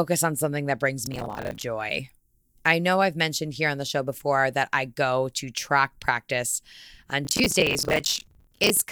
focus on something that brings me a lot of joy. I know I've mentioned here on the show before that I go to track practice on Tuesdays, which is